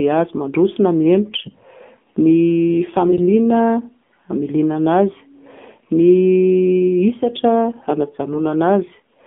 azy mandroso na miemotra, ny familiana hamiliana an'azy, ny isatra hanajanonana azy,